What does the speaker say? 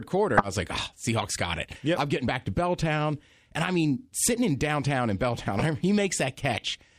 quarter, and I was like, oh, Seahawks got it." Yep. I'm getting back to Belltown, and I mean, sitting in downtown in Belltown, I, he makes that catch,